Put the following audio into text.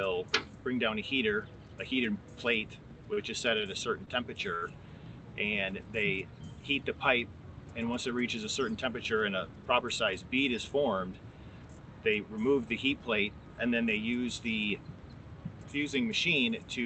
will bring down a heater, a heated plate, which is set at a certain temperature, and they heat the pipe. And once it reaches a certain temperature and a proper size bead is formed, they remove the heat plate and then they use the fusing machine